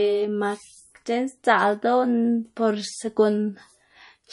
mak c̲h̲eꞌn sdzaꞌl ldoꞌná, por según